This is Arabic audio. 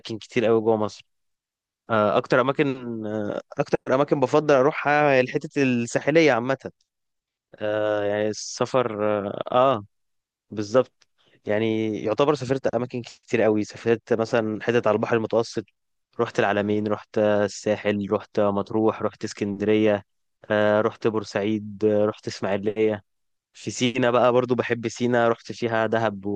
كتير قوي جوه مصر آه، اكتر اماكن آه، اكتر اماكن بفضل اروحها هي الحتت الساحليه عامه آه، يعني السفر اه آه، بالظبط يعني يعتبر سافرت اماكن كتير قوي سافرت مثلا حتت على البحر المتوسط رحت العلمين رحت الساحل رحت مطروح رحت اسكندريه آه، رحت بورسعيد آه، رحت اسماعيليه في سينا بقى برضو بحب سينا رحت فيها دهب